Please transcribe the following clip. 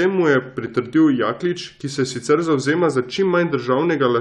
tem mu je pritrdil Jaklič, ki se sicer zavzema za čim manj državnega